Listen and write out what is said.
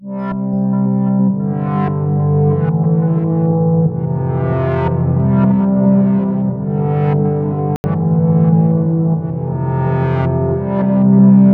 Música